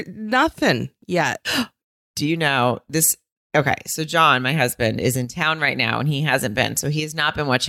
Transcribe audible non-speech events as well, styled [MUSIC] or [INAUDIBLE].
nothing yet [GASPS] do you know this Okay, so John, my husband, is in town right now and he hasn't been. So he has not been watching